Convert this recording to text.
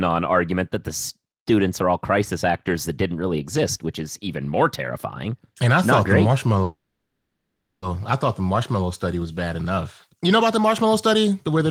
argument that this students are all crisis actors that didn't really exist, which is even more terrifying. And I Not thought great. the marshmallow, I thought the marshmallow study was bad enough. You know about the marshmallow study, the way they're